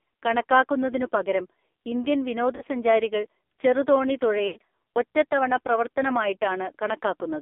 കണക്കാക്കുന്നതിനുപകരം Indian വിനോദസഞ്ചാരികൾ ചെറുതോണി തുഴയല്‍, ഒറ്റത്തവണ പ്രവർത്തനമായിട്ടാണ് കണക്കാക്കുന്നത്.